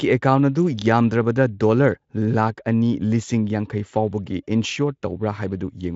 Account ꯑꯗꯨ ꯌꯥꯃꯗ꯭ꯔꯕꯗ dollar lakh ꯑꯅꯤ ꯂꯤꯁꯤꯡ ꯌꯥꯡꯈꯩ ꯐꯥꯎꯕꯒꯤ ꯏꯟꯁ꯭ꯌꯣꯔ ꯇꯧꯕ꯭ꯔ ꯍꯥꯏꯕꯗꯨ ꯌꯦꯡꯎ꯫